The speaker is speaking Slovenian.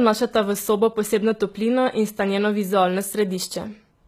vnašata v sobo posebno toplino in sta njeno vizualno središče.